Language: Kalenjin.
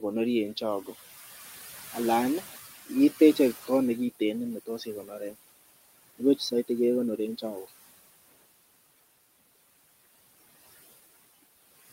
akonori en chogo anan iteche kot nekiten netos ikonoren nebuch saiti kekonoren chogo.